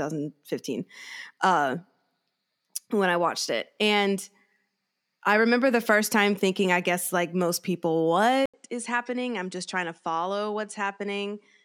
2015. Uh, when I watched it. And I remember the first time thinking, I guess, like most people, what is happening? I'm just trying to follow what's happening.